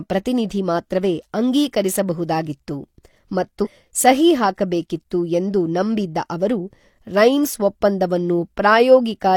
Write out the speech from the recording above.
ಪ್ರತಿನಿಧಿ ಮಾತ್ರವೇ ಅಂಗೀಕರಿಸಬಹುದಾಗಿತ್ತು ಮತ್ತು ಸಹಿ ಹಾಕಬೇಕಿತ್ತು ಎಂದು ನಂಬಿದ್ದ ಅವರು ರೈಮ್ಸ್ ಒಪ್ಪಂದವನ್ನು ಪ್ರಾಯೋಗಿಕ